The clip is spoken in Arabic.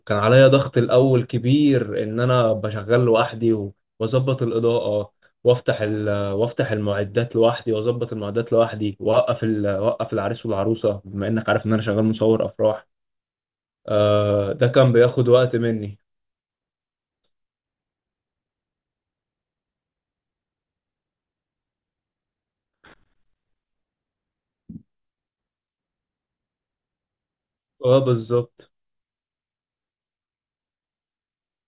كان عليا ضغط الاول كبير ان انا بشغل لوحدي و- واظبط الاضاءه وافتح ال... وافتح المعدات لوحدي واظبط المعدات لوحدي واوقف ال... واوقف العريس والعروسه بما انك عارف ان انا شغال مصور افراح آه ده كان بياخد وقت مني اه بالظبط